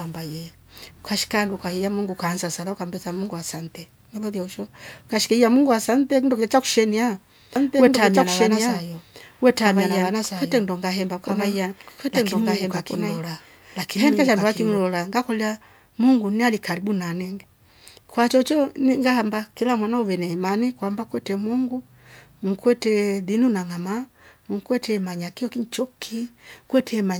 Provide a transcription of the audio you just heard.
ukamba ye. Kashika nduka ye mungu kaanza sana ukambeta mungu asante nililolia shoo kashkia mungu asante ndo kicha kushenia wtamia na wana saio ukavai kute ndonga hemba kunai lakini mungu kakindora henka shandua ti niolanga kulia mungu ne alikaribu na nenge kwa chocho nenga hamba kila mwana uve na imani kwamba kute mungu mkwete dinu na mama, mkwete manyakiokio mchooki, kwete imanya